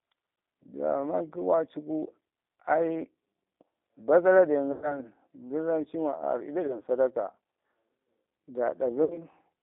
Ndaawa mak kə waaci gu, ai bazara den ngəzamcin wa a rrə'i da sadaka gaaɗa gən